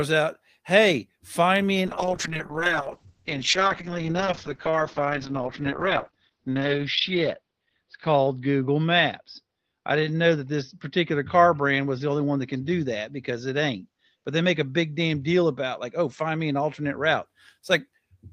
out, "Hey, find me an alternate route." And shockingly enough, the car finds an alternate route. No shit. It's called Google Maps. I didn't know that this particular car brand was the only one that can do that because it ain't. But they make a big damn deal about like, "Oh, find me an alternate route." It's like